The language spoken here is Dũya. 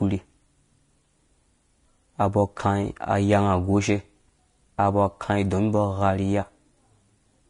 abɔɔ kaĩ ayanga goshe abɔɔ kaĩ on mbɔ gha rhi